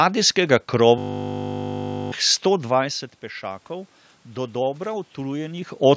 ladijskega krova vseh sto dvajset pešakov, dodobra utrujenih